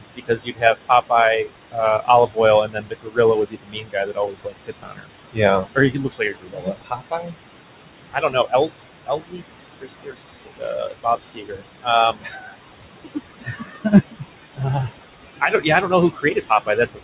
because you'd have Popeye, uh, Olive Oyl, and then the gorilla would be the mean guy that always like hits on her. Yeah, or he looks like a gorilla. Was it Popeye? I don't know. Elz Elzie Crisler, uh, Bob Seger. Um, uh, I don't. Yeah, I don't know who created Popeye. That's the thing. So